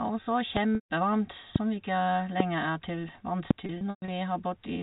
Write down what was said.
også kjempevarmt, som vi ikke lenger er til vant til når vi har bodd i